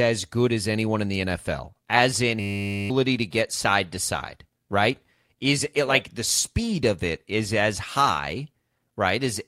as good as anyone in the NFL, as in ability to get side to side, right? Is it like the speed of it is as high, right, as